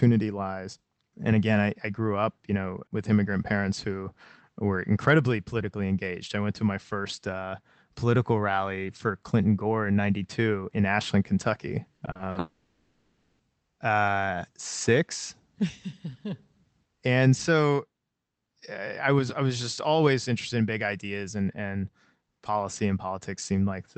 lies. And again, I, I grew up, you know, with immigrant parents who were incredibly politically engaged. I went to my first uh, political rally for Clinton Gore in '92 in Ashland, Kentucky. Um, How Uh, six. and so I was I was just always interested in big ideas and and policy and politics seemed like the